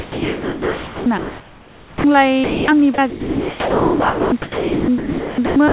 बेयो जोबोद दुखु गोनां। आंलाय आंनि बाजेटनि सिङाव माबा मोनसे मोनगोनसो सानदोंमोन!